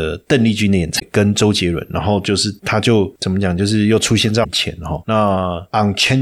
邓丽君的演唱跟周杰伦，然后就是他就怎么讲，就是又出现在前吼。那 Unchain